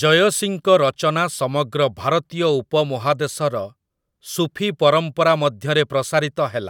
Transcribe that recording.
ଜୟସୀଙ୍କ ରଚନା ସମଗ୍ର ଭାରତୀୟ ଉପମହାଦେଶର ସୁଫି ପରମ୍ପରାମଧ୍ୟରେ ପ୍ରସାରିତ ହେଲା